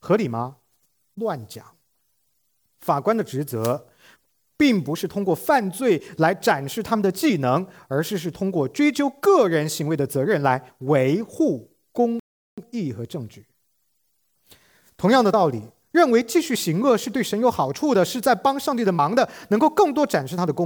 合理吗？乱讲！法官的职责，并不是通过犯罪来展示他们的技能，而是是通过追究个人行为的责任来维护公义和正据。同样的道理，认为继续行恶是对神有好处的，是在帮上帝的忙的，能够更多展示他的公